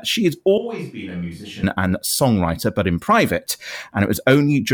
she has always been a musician and songwriter, but in private. And it was only